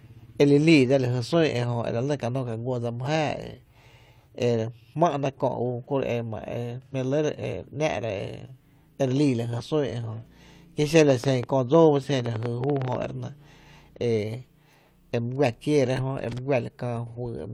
e li líi ga na la jy sun ejö e la lɇ ka nó ka guó dsa mý jáaá e re jmá’na kö’ ú kuro’ e ma e jmpi’ re lɇ re ‘nⱥ’ra e re líi la jy sun ejö ki xen la xen köö dsóo ba xen júu jö e e my guⱥ kieera jö e my guⱥ la kää juyy re